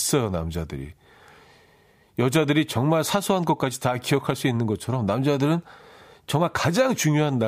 있어요, 남자들이. 여자들이 정말 사소한 것까지 다 기억할 수 있는 것처럼 남자들은 정말 가장 중요한